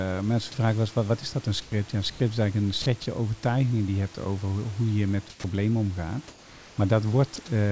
mensen vragen wel wat, is dat een script? Ja, een script is eigenlijk een setje overtuigingen die je hebt over hoe, je met problemen omgaat. Maar dat wordt